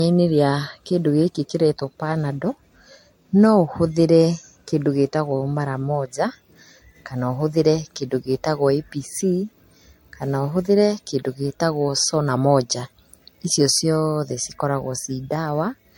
ithenya-inĩ rĩa kĩndũ gĩkĩ kĩretwo panando no ũhũthĩre kĩndũ gĩtagwo mara monja kana ũhũthĩre kĩndũ gĩtagwo APC, kana ũhũthĩre kĩndũ gĩtagwo cona monja. Icio ciothe cikoragwo ci ndawa